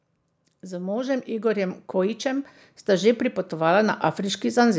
Z možem Igorjem Kojićem sta že pripotovala na afriški